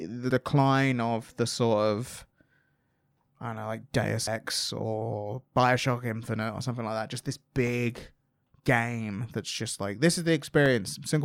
the decline of the sort of I don't know, like Deus Ex or Bioshock Infinite or something like that. Just this big game that's just like this is the experience, single